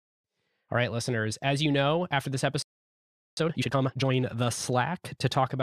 All right, listeners, as you know, after this episode, you should come join the Slack to talk about